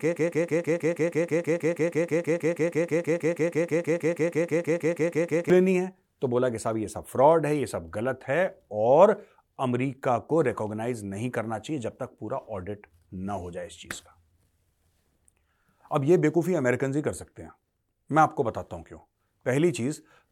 लेनी है तो बोला कि साहब ये सब फ्रॉड है ये सब गलत है और अमरीका को रिकॉग्नाइज नहीं करना चाहिए जब तक पूरा ऑडिट ना हो जाए इस चीज़ का अब ये बेवकूफ़ी अमेरिकन ही कर सकते हैं मैं आपको बताता हूँ क्यों पहली चीज़